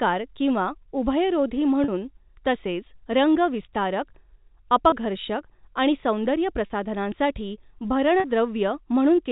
किंवा उभयरोधी म्हणून तसेच रंग विस्तारक, अपघर्षक आणि सौंदर्य प्रसाधनांसाठी भरण द्रव्य म्हणून